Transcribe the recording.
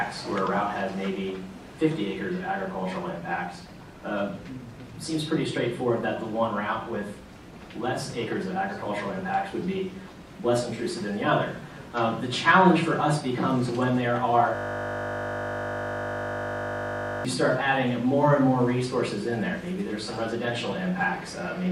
or a route has maybe 50 acres of agricultural impacts, uh, seems pretty straightforward that the one route with less acres of agricultural impacts would be less intrusive than the other. Um, the challenge for us becomes when there are you start adding more and more resources in there, maybe there's some residential impacts, uh, maybe